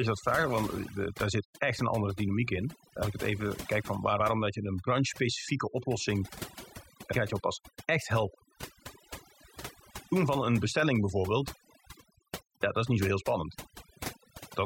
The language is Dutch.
je dat vraagt, want de, daar zit echt een andere dynamiek in. Als ik het even kijk van waar, waarom dat je een branchespecifieke oplossing gaat je pas echt helpen. Doen van een bestelling bijvoorbeeld, ja, dat is niet zo heel spannend. Dat